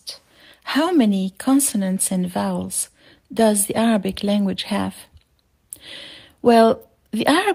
How many consonants and vowels does the Arabic language have? Well, the Arabic